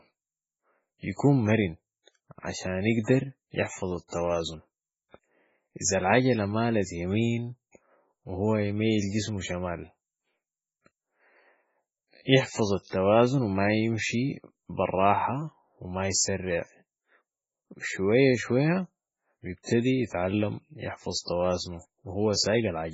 يكون مرن عشان يقدر يحفظ التوازن اذا العجله مالت يمين وهو يميل جسمه شمال يحفظ التوازن وما يمشي براحه وما يسرع وشويه شويه بيبتدي يتعلم يحفظ توازنه وهو سايق العجله